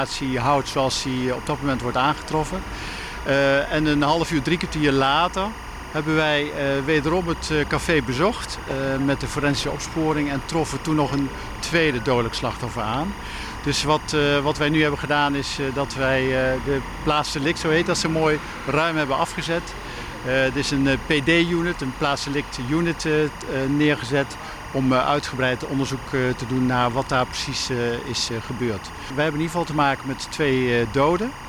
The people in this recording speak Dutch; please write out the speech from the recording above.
houdt zoals die eh, op dat moment wordt aangetroffen. Eh, en een half uur, drie kwartier later hebben wij eh, wederom het eh, café bezocht eh, met de forensische opsporing en troffen toen nog een tweede dodelijk slachtoffer aan. Dus wat, wat wij nu hebben gedaan is dat wij de plaatsdelict, zo heet dat ze mooi, ruim hebben afgezet. Het is een PD-unit, een plaatsdelict unit neergezet om uitgebreid onderzoek te doen naar wat daar precies is gebeurd. Wij hebben in ieder geval te maken met twee doden.